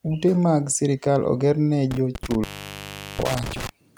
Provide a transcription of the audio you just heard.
"Ute mag sirkal ogerne